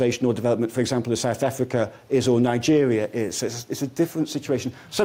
or development, for example, as South Africa is or Nigeria is. So it's, it's a different situation. Some